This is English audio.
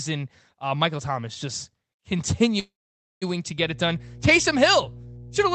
season. Uh, Michael Thomas just continuing to get it done. Taysom Hill should have listened to Tays- uh, to